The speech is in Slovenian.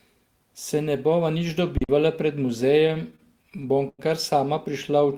Se ne bova nič dobivala pred muzejem, bom kar sama prišla v